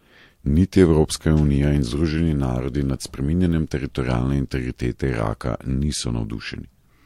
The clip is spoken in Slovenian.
Niti Evropska unija in Združeni narodi nad spreminjanjem teritorialne integritete Iraka niso navdušeni.